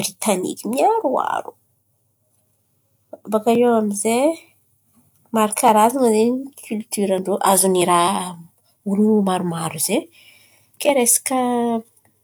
Biritaniky miaroharo. Baka iô amizay, maro karan̈a zen̈y kilitiora ndrô, azony raha olo maro maro zen̈y kay resaka